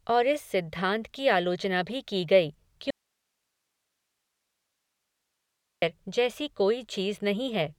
और इस सिद्धांत की आलोचना भी की गई क्योंकि जैसी कोई चीज नहीं है।